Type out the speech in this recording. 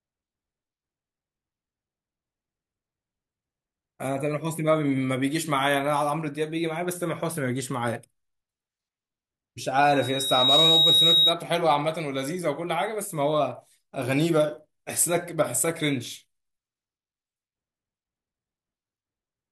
انا تامر حسني بقى ما بيجيش معايا انا عمرو دياب بيجي معايا بس تامر حسني ما بيجيش معايا مش عارف يا اسطى عمران هو البرسوناليتي بتاعته حلوه عامه ولذيذه وكل حاجه بس ما هو اغانيه بقى بحسها بحسها كرنج